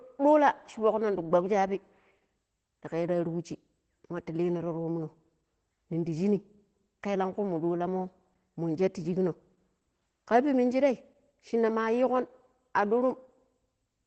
ɗula shi fukno dh gwbu shabi da kero ar wuji watu lino ti trom no ni di shini keelanku mun dulanmo mun sha ti shikkno kaabi minjire shina ma yigon a ɗuron